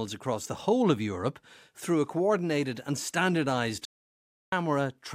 across the whole of Europe through a coordinated and standardized camera